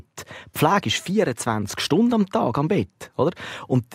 Die Pflege ist 24 Stunden am Tag am Bett. Oder? Und